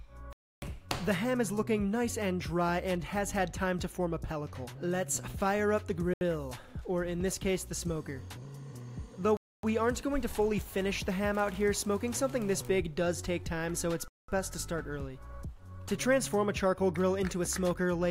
The ham is looking nice and dry and has had time to form a pellicle. Let's fire up the grill, or in this case, the smoker. Though we aren't going to fully finish the ham out here, smoking something this big does take time, so it's best to start early. To transform a charcoal grill into a smoker, lay